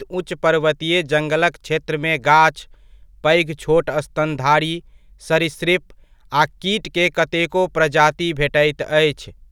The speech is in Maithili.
उच्च पर्वतीय जङ्गलक क्षेत्रमे गाछ, पैघ छोट स्तनधारी, सरीसृप, आ कीट के कतेको प्रजाति भेटैत अछि।